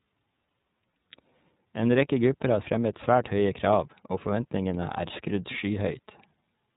En rekke grupper har fremmet svært høye krav, og forventningene er skrudd skyhøyt.